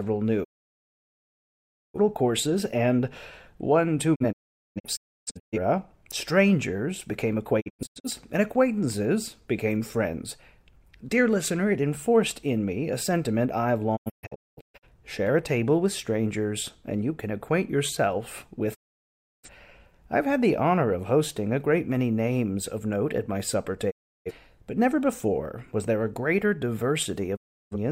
several new, several courses and one too many pipes of Madeira, strangers became acquaintances, and acquaintances became friends Dear listener, it enforced in me a sentiment I have long held. Share a table with strangers, and you can acquaint yourself with I've had the honor of hosting a great many names of note at my supper table, but never before was there a greater diversity of opinions